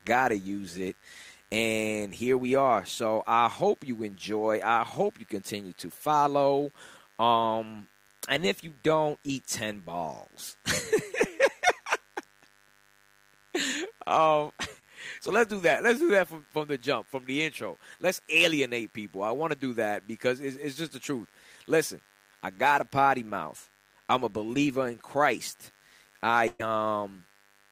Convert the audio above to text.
gotta use it. And here we are. So I hope you enjoy. I hope you continue to follow. Um, and if you don't, eat 10 balls. um so let's do that. Let's do that from, from the jump, from the intro. Let's alienate people. I want to do that because it's, it's just the truth. Listen, I got a potty mouth. I'm a believer in Christ. I um